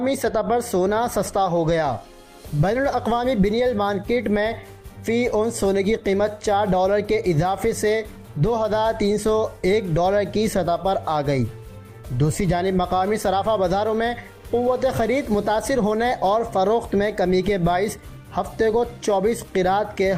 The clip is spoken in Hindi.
सतह पर सोना सस्ता हो गया बैन अवी बिनियल मार्केट में फ़ी उन सोने की कीमत चार डॉलर के इजाफे से 2301 डॉलर की सतह पर आ गई दूसरी जानब मकामी सराफा बाज़ारों में क़वत ख़रीद मुतासर होने और फ़रोख्त में कमी के बायस हफ्ते को 24 किरात के